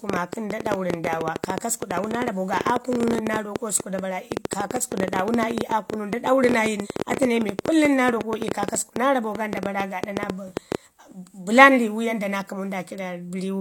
maaku nda ɗaurin ndaawa, kaakasku ɗaawu naa rabo ga aa kunu nən naa roƙo səku da bara kaakasku da ɗaawu naa kunu nda ɗawu naayin atu ne mii kullum naa roƙo ii kaakasku naa rabo gan da bara gaaɗa naa bu bəlam riiwu yanda naa kəmu nda yabo gan nda bara gaaɗa naa bi bəlan riiwu yanda naa kəmu nda kərari riwu